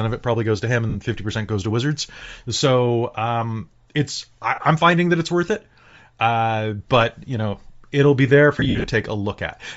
of it probably goes to him and 50% goes to Wizards. So um, it's I, am finding that it's worth it. Uh, but, you know, It'll be there for you to take a look at.